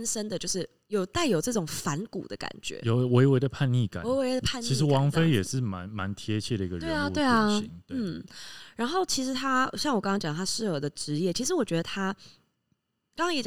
生的就是有带有这种反骨的感觉，有微微的叛逆感。微微的叛逆。其实王菲也是蛮蛮贴切的一个人物类啊，嗯，然后其实她像我刚刚讲她适合的职业，其实我觉得她刚刚也